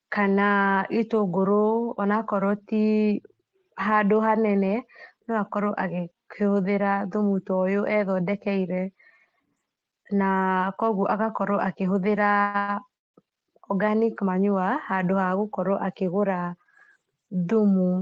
kana itũngũrũ ona korwo ti handũ hanene no akorwo agĩkĩhũthĩra thumu ta ũyũ ethondekire, na koguo agakorwo akĩhũthĩra organic manure handũ ha gũkorwo akĩgũra thumu